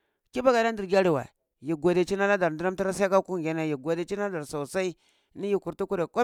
kibaku ada dir gyaliwei yi godicini ladar dinam siyaka kungiyani yi godicini yalada sosai. Ni yi kurchi kurei komi